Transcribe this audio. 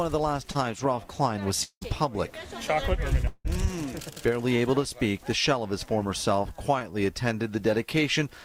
of the last times Ralph Klein was seen public. Chocolate or vanilla? Mm. Barely able to speak, the shell of his former self quietly attended the dedication